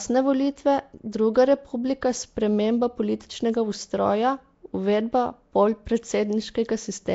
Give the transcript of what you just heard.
volitve, druga republika, sprememba političnega ustroja, uvedba polpredsedniškega